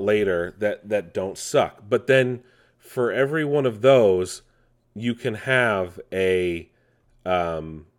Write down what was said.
later that that don't suck. But then for every one of those, you can have a um,